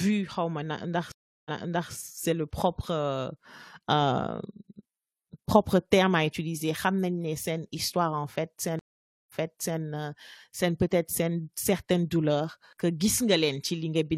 vu oh c'est le propre euh, euh, propre terme à utiliser c'est une histoire en fait c'est euh, peut-être une certaine douleur que gis nga